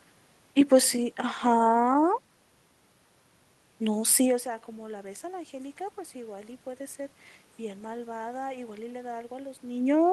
Y pues sí, ajá. No, sí, o sea, como la ves a la Angélica, pues igual y puede ser bien malvada, igual y le da algo a los niños.